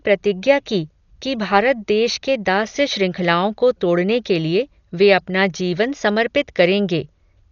प्रतिज्ञा की, कि भारत देश की दास्य शृँखलाओं को तोड़ने के लिए, वे अपना जीवन समर्पित करेंगे,